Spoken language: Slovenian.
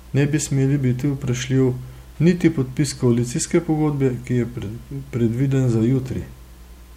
ne bi smel biti vprašljiv niti podpis koalicijske pogodbe, ki je predviden za jutri.